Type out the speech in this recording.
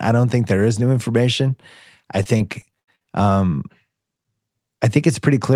I don't think there is new information. I think, um, I think it's pretty clear